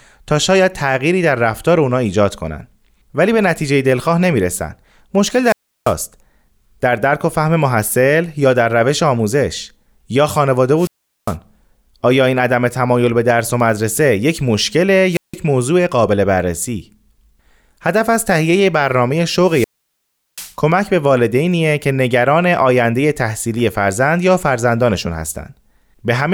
تا شاید تغییری در رفتار اونا ایجاد کنن ولی به نتیجه دلخواه نمیرسن مشکل کجاست در درک و فهم محصل یا در روش آموزش یا خانواده آیا این عدم تمایل به درس و مدرسه یک مشکله یک موضوع قابل بررسی؟ هدف از تهیه برنامه شوق کمک به والدینیه که نگران آینده تحصیلی فرزند یا فرزندانشون هستند. به همین